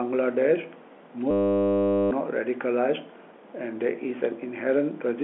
Bangladesh most not radicalised and there is an inherent